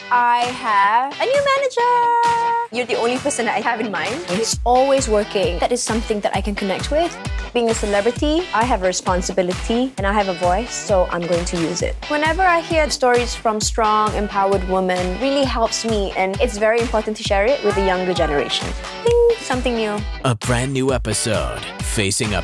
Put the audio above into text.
I have a new manager. You're the only person that I have in mind. He's always working. That is something that I can connect with. Being a celebrity, I have a responsibility and I have a voice, so I'm going to use it. Whenever I hear stories from strong, empowered women, really helps me and it's very important to share it with the younger generation. Ding, something new. A brand new episode, Facing Up